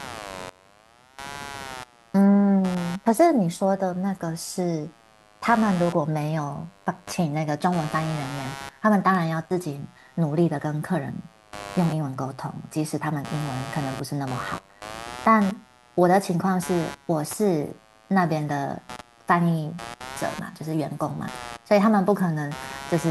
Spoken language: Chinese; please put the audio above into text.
嗯，可是你说的那个是，他们如果没有帮请那个中文翻译人员，他们当然要自己努力的跟客人用英文沟通，即使他们英文可能不是那么好。但我的情况是，我是那边的翻译者嘛，就是员工嘛，所以他们不可能就